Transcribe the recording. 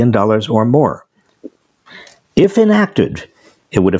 or more. If enacted, it would